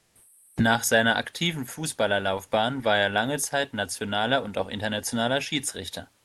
Nach seiner aktiven Fußballerlaufbahn war er lange Zeit nationaler und auch internationaler Schiedsrichter.